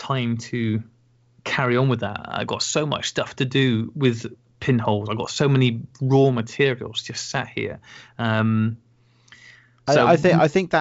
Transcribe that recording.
time to carry on with that. I got so much stuff to do with pinholes. I've got so many raw materials just sat here. Um, so, I, I, think I think that